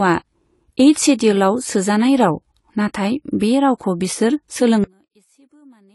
eight सेडिउलआव सोजानाय राव, नाथाय बे रावखौ बिसोर सोलोंनो इसेबो माने